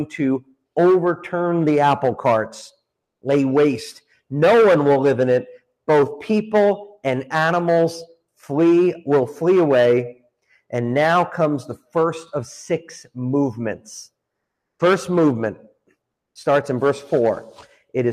to overturn the apple carts, lay waste. No one will live in it. Both people and animals flee will flee away. And now comes the first of six movements. First movement starts in verse 4. It is